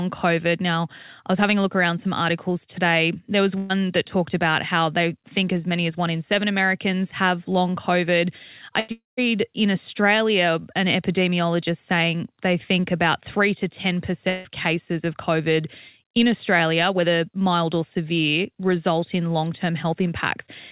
COVID. Now, I was having a look around some articles today. There was one that talked about how they think as many as one in seven Americans have long COVID. I did read in Australia an epidemiologist saying they think about three to 10% of cases of COVID in Australia, whether mild or severe, result in long term health impacts.